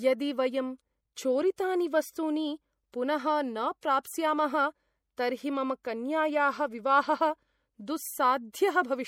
यदि वयं चोरितानि वस्तूनि पुनः न प्राप्स्यामः तर्हि मम कन्यायाः विवाहः दुस्साध्यः